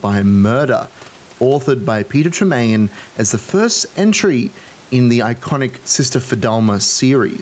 by Murder, authored by Peter Tremayne as the first entry in the iconic Sister Fidelma series.